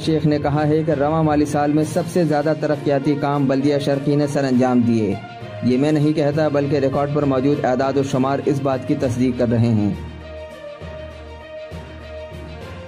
शेख ने कहा है कि रवा माली साल में सबसे ज़्यादा तरक्याती काम बल्दिया शर्की ने सर अंजाम दिए ये मैं नहीं कहता बल्कि रिकॉर्ड पर मौजूद एदाद शुमार इस बात की तस्दीक कर रहे हैं